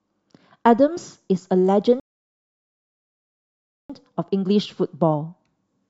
Adams is a legend of English football